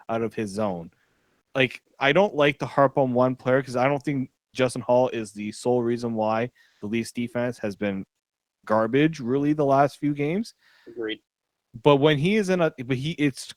out of his zone? Like, I don't like to harp on one player because I don't think Justin Holl is the sole reason why the Leafs defense has been garbage really the last few games. Agreed. But when he is in a but he it's